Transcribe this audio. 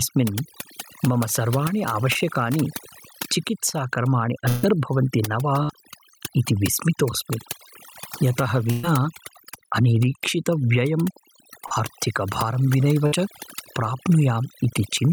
इत्यस्मिन् मम सर्वाणि आवश्यकानि चिकित्साकर्माणि अन्तर्भवन्ति न वा इति विस्मितोऽस्मि । यतः विना अनिरीक्षितव्ययम् आर्थिकभारं विनैव च प्राप्नुयाम् इति